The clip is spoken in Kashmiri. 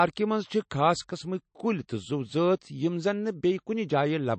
پاركہِ مَنٛز چِھ خاص قٔسمٕکہِ کُلۍ تہٕ زُو زٲژٕ یِم زَن نہِ بیٛیہِ کُنہِ جایہِ